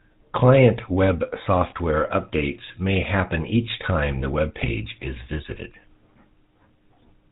Client web software updates may happen each time the web page is visited.